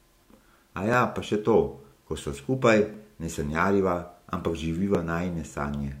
Aja, pa še to, ko sva skupaj, ne sanjariva, ampak živiva najine sanje.